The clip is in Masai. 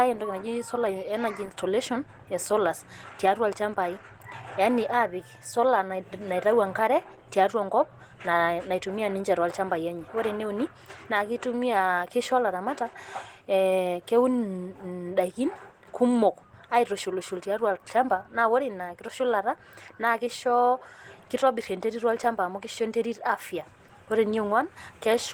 entoki naji solar energy installation e solas, tiatua ilchambai, yani aitayu esola naitayu enkare tiatua enkop naitumiya ninche lenye. Ore ene uni, naa keisho ilairamatak, keun indaikin kumok aitushulshul tiatua olchamba naa ore ina kitushulata naa keitobir enterit olchamba amu keisho enterit afya. Ore ene ong'uan,